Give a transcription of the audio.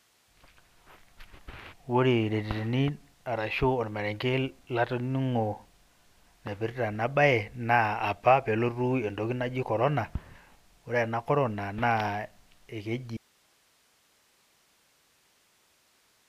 Ore irereni arashu ormarenge latoning'o naipirta enabaye naa apa pee elotu entoki naji Corona naa ore ena Corona naa keji